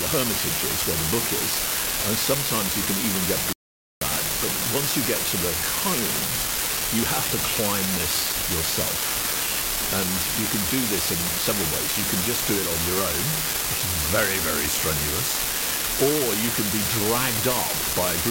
the hermitage is, where the book is. And sometimes you can even get that. But once you get to the cone, you have to climb this yourself. And you can do this in several ways. You can just do it on your own, which is very, very strenuous, or you can be dragged up by a